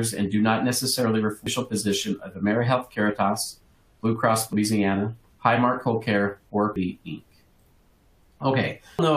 and do not necessarily reflect official position of AmeriHealth Caritas, Blue Cross Blue Louisiana, Highmark Whole Care, or Cotiviti Inc. Okay,